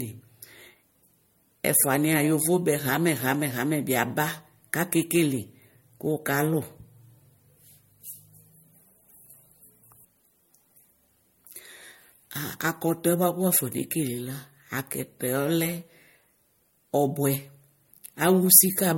ɛfʋania yovobɛ xamɛ xamɛ xamɛ bi aba kakekele kʋkalʋ. Akɔtɔɛ bʋakʋ wafɔ nekelela agapɛ ɔlɛ ɔbʋɛ awʋsi